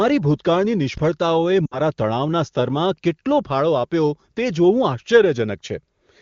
મારી ભૂતકાળની નિષ્ફળતાઓએ મારા તણાવના સ્તરમાં કેટલો ફાળો આપ્યો તે જોવું આશ્ચર્યજનક છે.